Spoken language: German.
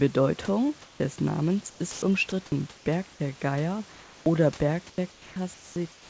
Bedeutung des Namens ist umstritten, "Berg der Geier" oder "Berg der Kassiten".